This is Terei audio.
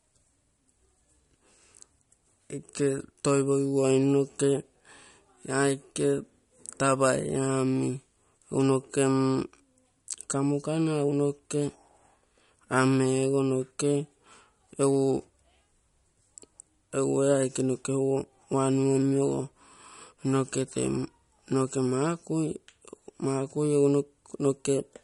Aike toipogiguoi noke ee aike tapaia omi egu noke kamukana, noke anee ogo noke, egu noke uanu omi ogo noke makui